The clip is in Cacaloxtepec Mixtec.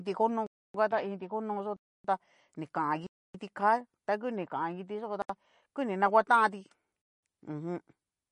konoga ta iinti konoyó ta ni kan kitika ta ngu ni kan kitiyo tá ngu ni naguatanti ujum.